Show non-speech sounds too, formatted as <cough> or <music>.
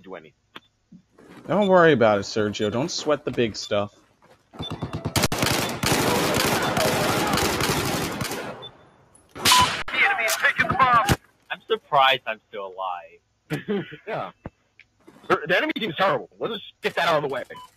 do anything. Don't worry about it, Sergio. Don't sweat the big stuff. surprised I'm still alive. <laughs> yeah. The enemy is terrible. Let's just get that out of the way.